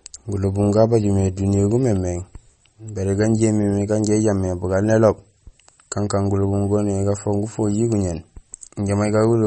Gulobum gabajo mé duniya gu mémééŋ, baré ganjé imimé ganja ijamé bugaan néloob kankaan gulobum goniyee gafang gufojiir guñéén. Injé may gagu